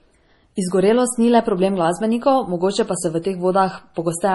Izgorelost ni le problem glasbenikov, mogoče pa se v teh vodah pogosteje